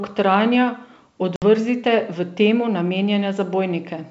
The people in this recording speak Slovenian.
trajanja, odvrzite v temu namenjene zabojnike.